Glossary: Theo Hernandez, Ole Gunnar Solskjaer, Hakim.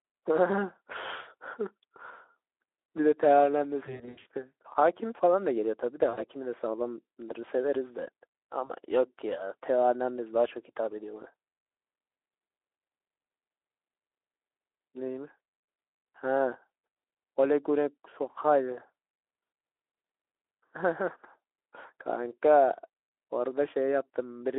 Bir de Teo Hernandez geliyor işte. Hakim falan da geliyor tabii de hakimi de sağlamları severiz de. Ama yok ya Teo Hernandez daha çok hitap ediyor bana. Değil mi? Ha. Ole Gunnar Solskjaer. Kanka orada şey yaptım